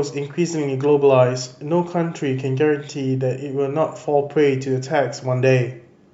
increasingly globalised no country can guarantee that it will not fall prey to attacks one day